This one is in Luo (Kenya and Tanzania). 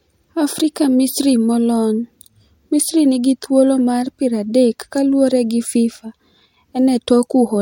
AFRIKA Misri Molony: Misri nigi thuolo mar 30 kaluore gi Fifa, en e tok